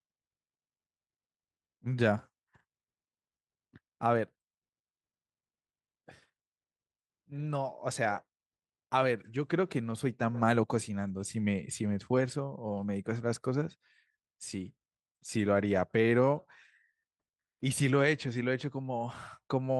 ya. A ver, no, o sea. A ver, yo creo que no soy tan malo cocinando. Si me, si me esfuerzo o me dedico a hacer las cosas, sí, sí lo haría, pero y sí lo he hecho, sí lo he hecho como,